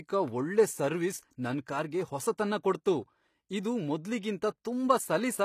ಸಿಕ್ಕ ಒಳ್ಳೆ ಸರ್ವಿಸ್ ನನ್ ಕಾರ್ಗೆ ಹೊಸತನ್ನ ಕೊಡ್ತು , ಇದು ಮೊದ್ಲಿಗಿಂತ ತುಂಬಾ ಸಲೀಸಾಗ್